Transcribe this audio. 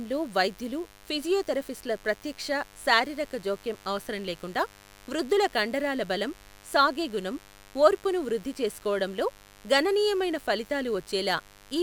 వైద్యులు, ఫిజియోథెరపిస్టుల ప్రత్యక్ష, శారీరక జోక్యం అవసరం లేకుండా, వృద్ధుల కండరాల బలం, సాగే గుణం, ఓర్పును వృద్ధి చేసుకోవడంలో గణనీయమైన ఫలితాలు వచ్చేలా ఈ